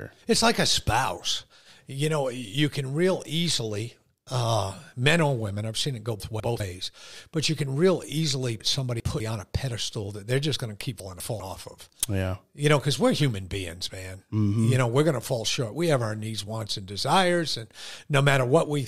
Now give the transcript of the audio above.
It's like a spouse. You know, you can real easily uh, men or women. I've seen it go both ways, but you can real easily put somebody on a pedestal that they're just going to keep falling off of. Yeah, you know, because we're human beings, man. Mm-hmm. You know, we're going to fall short. We have our needs, wants, and desires, and no matter what we